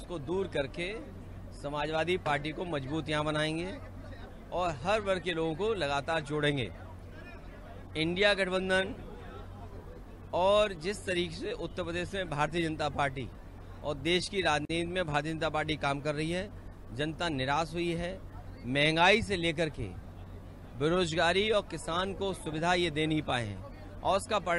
उसको दूर करके समाजवादी पार्टी को मजबूत यहाँ बनाएंगे और हर वर्ग के लोगों को लगातार जोड़ेंगे इंडिया गठबंधन और जिस तरीके से उत्तर प्रदेश में भारतीय जनता पार्टी और देश की राजनीति में भारतीय जनता पार्टी काम कर रही है जनता निराश हुई है महंगाई से लेकर के बेरोजगारी और किसान को सुविधा ये दे नहीं पाए हैं और उसका